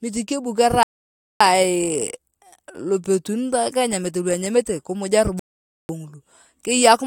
mati kebu karai lopetun dae bo kenyan lu enyamete kimuja robo ngulu keyai akimuj